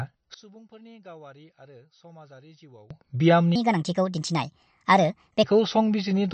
सुबुंफोरनि गावारि आरो समाजारि जिउआव ब्यामनि गोनांथिखौ दिन्थिनाय आरो बेखौ संबिजिरनि